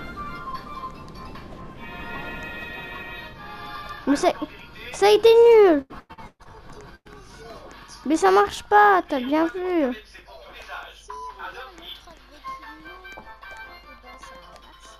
Mais ça, ça a été nul. Mais ça marche pas, t'as bien vu.